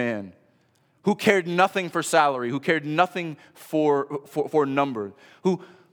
man who cared nothing for salary, who cared nothing for, for, for number, who,